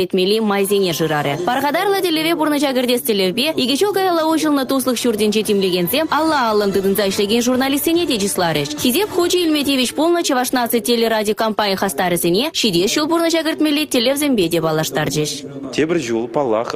шереплетмели майзене жырары. Парғадарлы делеве бурны жагырдестелевбе, егечел гайла ожылны туслық шурденче тимлегенсе, алла аллын тыдынза ішлеген журналистене дежисларыш. Хизеп хучи илметевич полна чеваш нации телерадиокомпания хастарызіне, шиде шул бурны жагыртмели телевзембеде деп алаштар жеш тебір жол палах